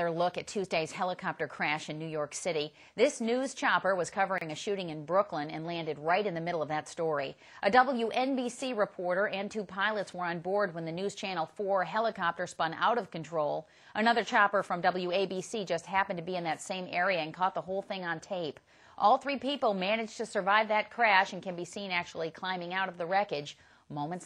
look at Tuesday's helicopter crash in New York City. This news chopper was covering a shooting in Brooklyn and landed right in the middle of that story. A WNBC reporter and two pilots were on board when the News Channel 4 helicopter spun out of control. Another chopper from WABC just happened to be in that same area and caught the whole thing on tape. All three people managed to survive that crash and can be seen actually climbing out of the wreckage moments